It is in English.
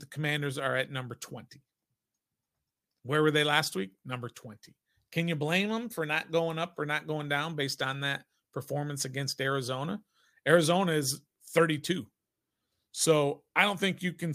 the Commanders are at number 20. Where were they last week? Number 20. Can you blame them for not going up or not going down based on that performance against Arizona? Arizona is 32. So I don't think you can